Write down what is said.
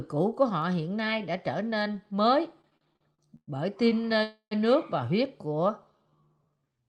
cũ của họ hiện nay đã trở nên mới bởi tin nơi nước và huyết của